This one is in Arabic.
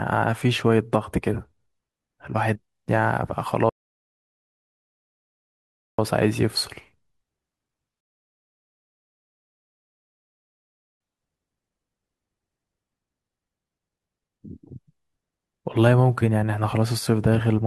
اه في شوية ضغط كده الواحد يعني بقى خلاص عايز يفصل والله ممكن يعني احنا خلاص الصيف داخل